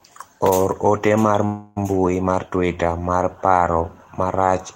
or ote mar mbui mar twita mar paro marach